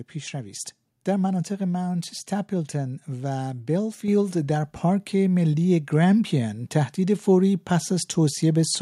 پیشروی است در مناطق ماونت ستپلتن و بلفیلد در پارک ملی گرامپین تهدید فوری پس از توصیه به